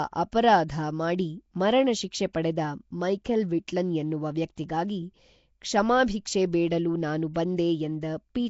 ಅಪರಾಧ ಮಾಡಿ ಮರಣ ಶಿಕ್ಷೆ ಪಡೆದ ಮೈಖೇಲ್‌ ವಿಟ್ಲನ್ ಎನ್ನುವ ವ್ಯಕ್ತಿಗಾಗಿ ಕ್ಷಮಾಭಿಕ್ಷೆ ಬೇಡಲು ನಾನು ಬಂದೆ ಎಂದ ಪೀಟರ್